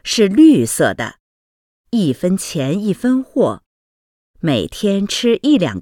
是绿色的。一分钱一分货，每天吃一两